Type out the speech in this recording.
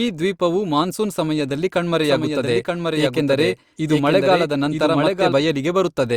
ದ್ವೀಪವು monsoon ಸಮಯದಲ್ಲಿ ಕಣ್ಮರೆಯಾಗುತ್ತದೆ, ಏಕೆಂದರೆ ಇದು ಮಳೆಗಾಲದ ನಂತರ ಮತ್ತೆ ಬಯಲಿಗೆ ಬರುತ್ತದೆ.